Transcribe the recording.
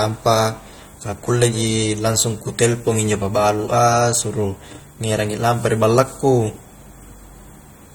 lampa akkulle ji langsung ku telpong injo pabalua suro ngerangi lampa ri ballaku